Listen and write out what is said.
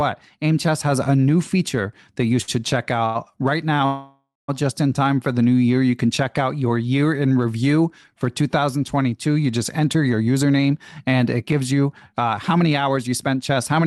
what? Aimchess has a new feature that you should check out right now, just in time for the new year. You can check out your year in review for 2022. You just enter your username and it gives you uh, how many many hours you spent chess, how many